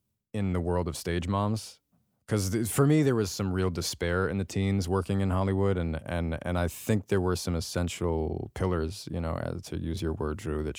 in the world of stage moms. Because th- for me, there was some real despair in the teens working in Hollywood, and and and I think there were some essential pillars, you know, uh, to use your word, Drew, that